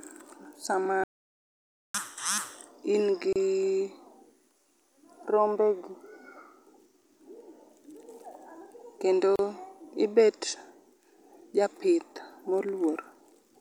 sama in gi rombe gi kendo ibet japith moluor